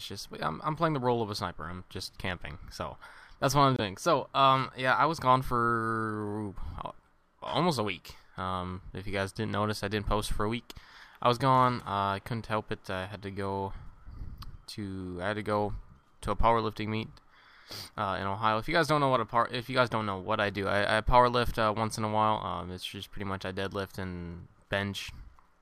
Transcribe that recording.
just I'm, I'm playing the role of a sniper. I'm just camping, so that's what I'm doing. So um, yeah, I was gone for almost a week. Um, if you guys didn't notice, I didn't post for a week. I was gone. Uh, I couldn't help it. I had to go to I had to go to a powerlifting meet uh, in Ohio. If you guys don't know what a power, if you guys don't know what I do, I, I power lift uh, once in a while. Um, it's just pretty much I deadlift and bench,